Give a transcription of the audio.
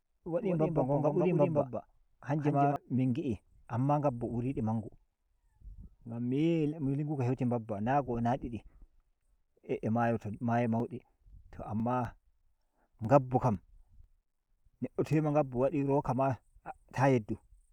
wadai mbaba gon nga buri mbabba hanji ma min ngi’i amma nagambu buri di mangu ngam miyi lingu ko heuti mbabba na go’o na didi a mayo ton mayo maudi to amma ngambu kam neɗɗo tori ma ngambu wad roka ma ta yeddu